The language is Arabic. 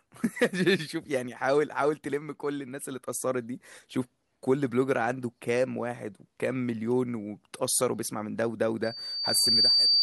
شوف يعني حاول حاول تلم كل الناس اللي اتأثرت دي شوف كل بلوجر عنده كام واحد وكام مليون وبتأثر وبيسمع من ده وده وده حاسس ان ده حياته